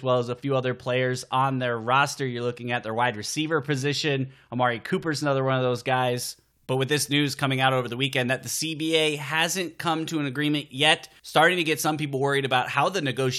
well as a few other players on their roster. You're looking at their wide receiver position. Amari Cooper's another one of those guys. But with this news coming out over the weekend that the CBA hasn't come to an agreement yet, starting to get some people worried about how the